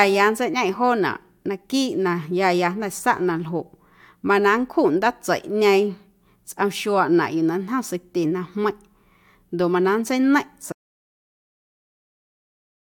ya nntseiñꞌeⁿꞌ joonaꞌ naquiiꞌ na ya ya jnda̱ saꞌ na ljoꞌ mana nncjuꞌ ndaatseiꞌñeeⁿ tsꞌom xuaaꞌnaⁿꞌ yuu na ñjom seitye jmeiⁿꞌ ndoꞌ mana nntseineiⁿꞌ